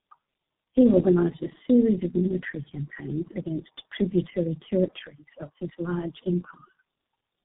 He organised a series of military campaigns against tributary territories of his large empire.